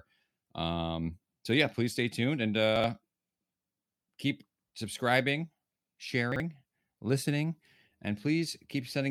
Um, so yeah, please stay tuned and uh, keep subscribing, sharing, listening, and please keep sending